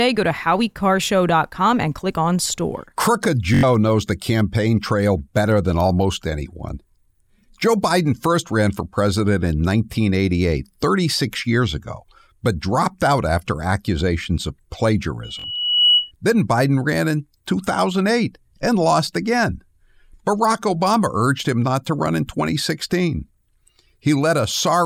go to howiecarrshow.com and click on store. Crooked Joe knows the campaign trail better than almost anyone. Joe Biden first ran for president in 1988, 36 years ago, but dropped out after accusations of plagiarism. Then Biden ran in 2008 and lost again. Barack Obama urged him not to run in 2016. He led a sorry